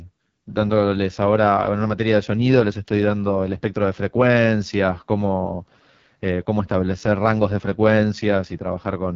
dándoles ahora, en una materia de sonido, les estoy dando el espectro de frecuencias, cómo, eh, cómo establecer rangos de frecuencias y trabajar con